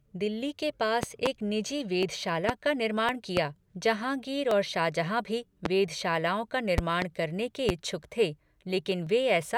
दिल्ली के पास एक निजी वेधशाला का निर्माण किया, जहांगीर और शाहजहां भी वेधशालाओं का निर्माण करने के इच्छुक थे, लेकिन वे ऐसा